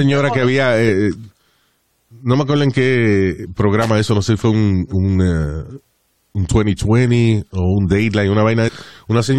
señora que había, eh, eh, no me acuerdo en qué programa eso, no sé, fue un, un, eh, un 2020 o un Dateline, una vaina de Una